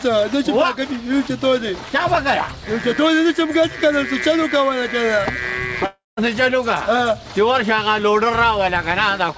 بچه نشم کاتی یو چطوری شابه کرا یو چطوری نشم کاتی کنم څه چلو کوله کنه داسې چلو کا چې ورشه هغه لوډر راوله که نه دا